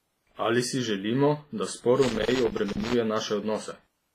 Ali si želimo, da spor o meji obremenjuje naše odnose?